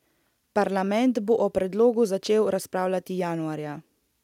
Parlament bo o predlogu začel razpravljati januarja.